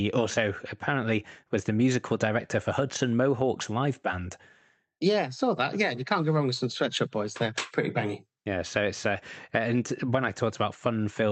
also apparently was the musical director for Hudson Mohawke's live band. Yeah, saw that. Yeah, you can't go wrong with some Swet Shop Boys. They're pretty banging. Yeah, so it's uh, and when I talked about fun-filled